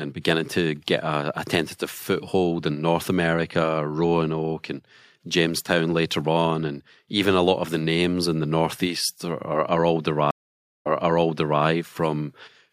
and beginning to get a, a tentative foothold in North America, Roanoke, and Jamestown later on, and even a lot of the names in the Northeast are, are, are all derived from